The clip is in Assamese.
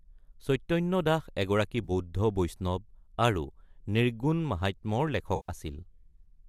চৈতন্য দাস এগৰাকী বৌদ্ধ বৈষ্ণৱ আৰু নিৰ্গুণ মাহাত্ম্যৰ লেখক আছিল।